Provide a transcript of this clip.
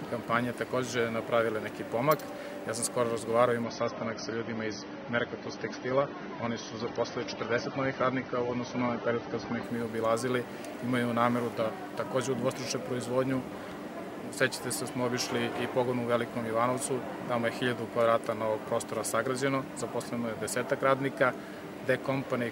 kampanje takođe napravile neki pomak. Ja sam skoro razgovarao, imao sastanak sa ljudima iz Mercatus tekstila. Oni su zaposlili 40 novih radnika u odnosu na onaj period kad smo ih mi obilazili. Imaju nameru da takođe udvostruče proizvodnju Sećate se, smo obišli i pogon u Velikom Ivanovcu, tamo je 1000 kvadrata novog prostora sagrađeno, zaposleno je desetak radnika, De Company,